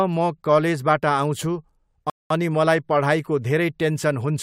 म कलेजबाट आउँछु अनि मलाई पढाइको धेरै टेन्सन